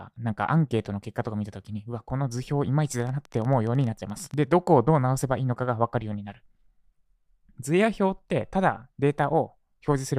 なんかアンケートの結果とか見たときに、うわ、この図表いまいちだなって思うようになっちゃいます。で、どこをどう直せばいいのかがわかるようになる。図や表ってただデータを表示すれ